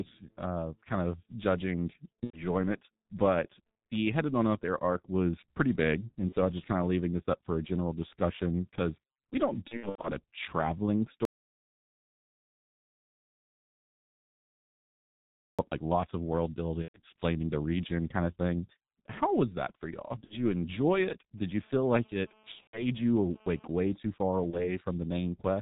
uh, kind of judging enjoyment. But the headed on up their arc was pretty big, and so I'm just kind of leaving this up for a general discussion because we don't do a lot of traveling story world like lots of world building, explaining the region kind of thing how was that for y'all? Did you enjoy it? Did you feel like it strayed you like way too far away from the main